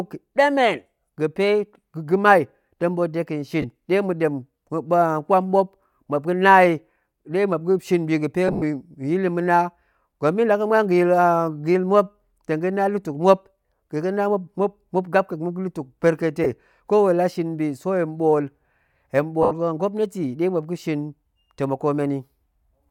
ga̱ɗemen ga̱pe ga̱ mai ta̱ ɓoot dega̱n shin, ɗe ma̱ɗem kwamɓop muop ga̱na yi, ɗe muop ga̱shin bi ga̱pe ma̱ya̱a̱l yi ma̱na, domin la ga̱muan ga̱yil muop, ta̱ ga̱na lutuk muop, ga̱na muop gap kek muop ga lutuk berkatei, ko wuro nɗe la shin bi, so hen bool, hen bool gwopneti ɗe muop gəshin temo ko menyi